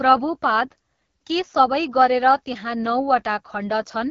प्रभुपाद, के सबै गरेर त्यहाँ नौवटा खण्ड छन्?